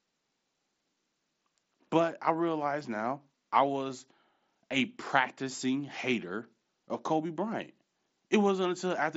But I realize now I was a practicing hater of Kobe Bryant. It wasn't until after